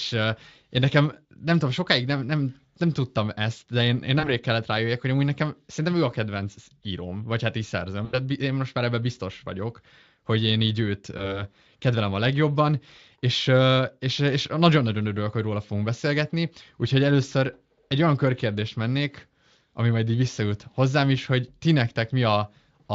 és uh, én nekem, nem tudom, sokáig nem, nem nem tudtam ezt, de én, én nemrég kellett rájöjjek, hogy amúgy nekem, szerintem ő a kedvenc íróm, vagy hát is szerzem, tehát én most már ebben biztos vagyok, hogy én így őt kedvelem a legjobban, és, uh, és, és nagyon-nagyon örülök, hogy róla fogunk beszélgetni, úgyhogy először egy olyan körkérdést mennék, ami majd így visszajut hozzám is, hogy ti nektek mi a